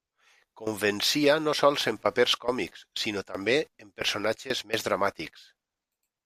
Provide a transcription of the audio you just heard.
Convencia no sols en papers còmics, sinó també en personatges més dramàtics.